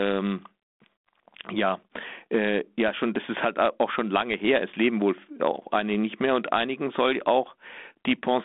ähm ja, äh, ja, schon, das ist halt auch schon lange her. Es leben wohl auch einige nicht mehr und einigen soll auch die